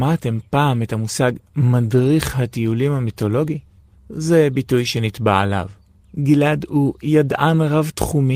שמעתם פעם את המושג מדריך הטיולים המיתולוגי, זה ביטוי שנתבע עליו. גלעד הוא ידען רב-תחומי